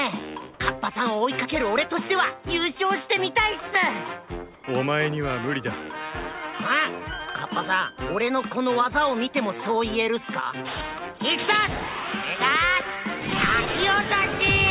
カッパさんを追いかける俺としては優勝してみたいっすお前には無理だあカッパさん俺のこの技を見てもそう言えるっすか必殺